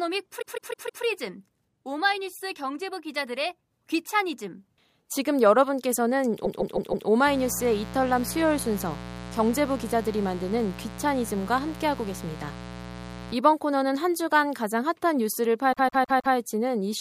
프리즘. 오마이뉴스 경제부 기자들의 귀차니즘. 지금 여러분께서는 오마이뉴스의 이털남 수요일 순서 경제부 기자들이 만드는 귀차니즘과 함께하고 계십니다. 이번 코너는 한 주간 가장 핫한 뉴스를 파헤치는 이슈